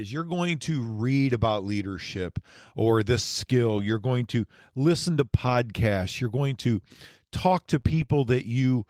you're going to read about leadership or this skill. You're going to listen to podcasts. You're going to talk to people that you